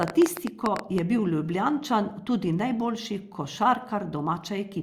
statistiko je bil Ljubljančan tudi najboljši košarkar domače